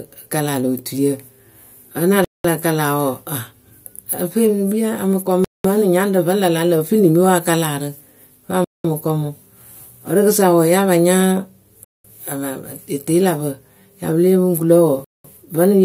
kala lö tuyǝ vǝ́ nɨ a la kala wɔɔ aŋ,ǝ fɨ yǝ e mɨ kpii a mɨ kɔmʊ ǝnǝ nyaŋrǝ vǝ́ la larɨ lǝ̈ ǝ fɨ nimiwǝ a kala rɨ fɨ a mɨ kɔmʊ, wǝ́ rɨkɨsa wǝǝ ya pa nya ǝmǝ eteelapǝ ya pɨ lée yee pɨ ŋ ku lǝ wɔɔ, vǝ́